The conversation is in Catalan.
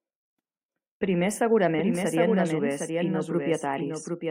Primer, segurament, serien masovers i no